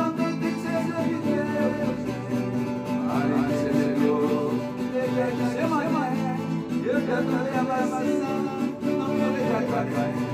encher mané Eu já tomei a vacina Não querer jacaré